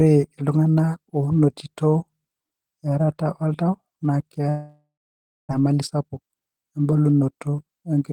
ore iltunganak onotito earata oltau na keeta enyamali sapuk ebulunoto